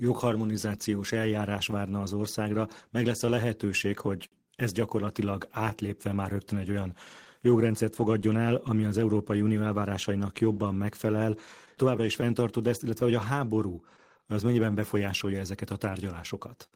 jogharmonizációs eljárás várna az országra, meg lesz a lehetőség, hogy ez gyakorlatilag átlépve már rögtön egy olyan jogrendszert fogadjon el, ami az Európai Unió elvárásainak jobban megfelel. Továbbra is fenntartod ezt, illetve hogy a háború az mennyiben befolyásolja ezeket a tárgyalásokat?